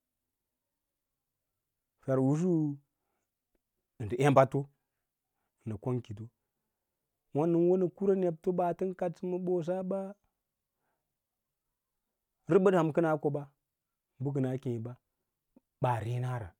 Ferꞌusu ndə embato nə kong kito wâ nə wo nən kura nebto ɓaata ɓaa tən kadsə ma ɓosa ba rəbəd ɓaa tən kadsə ma ɓosa ɓa rəbəd han kəna xo ba, bə kəna keẽ ɓa ɓaa reẽna ra